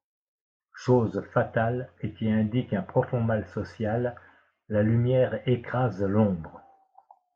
Chose fatale, et qui indique un profond mal social, la lumière écrase l’ombre!